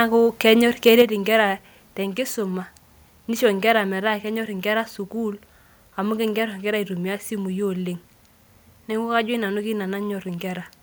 naaku keret inkera tenkisuma nisho nkera metaa kenyor inkera sukuul. Amu enyor inkera aitumia isimui oleng'. Neeku kajo nanu keina nanyor inkera.